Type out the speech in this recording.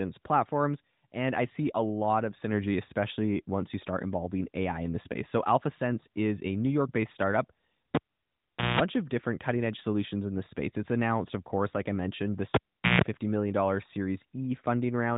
platforms, and I see a lot of synergy, especially once you start involving AI in the space. So, AlphaSense is a New York based startup that bunch of different cutting edge solutions in this space. It's announced, of course, like I mentioned, this $150 million Series E funding round.